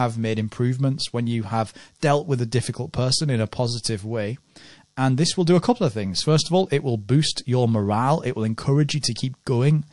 have made improvements, when you have dealt with a difficult person in a positive way. And this will do a couple of things. First of all, it will boost your morale, it will encourage you to keep going